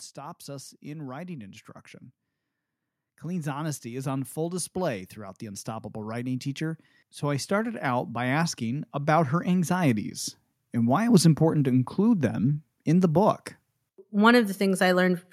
stops us in writing instruction. Colleen's honesty is on full display throughout The Unstoppable Writing Teacher, so I started out by asking about her anxieties and why it was important to include them in the book one of the things I learned